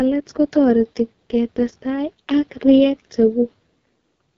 kotoreti kestestai ak riiek chekuk